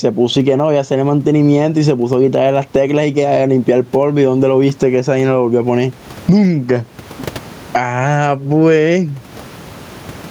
se puso y que no, voy a hacer el mantenimiento y se puso a quitar las teclas y que a limpiar el polvo. ¿Y dónde lo viste que esa ahí no lo volvió a poner? Nunca. Ah, pues,